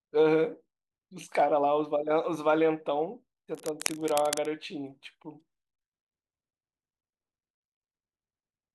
Aham. Os caras lá, os, valen- os valentão, tentando segurar uma garotinha. Tipo,